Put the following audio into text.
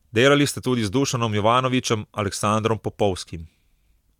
Delali ste tudi z Dušanom Jovanovićem, Aleksandrom Popovskim ...